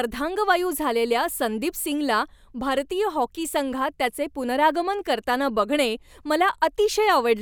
अर्धांगवायू झालेल्या संदीप सिंगला भारतीय हॉकी संघात त्याचे पुनरागमन करताना बघणे मला अतिशय आवडले.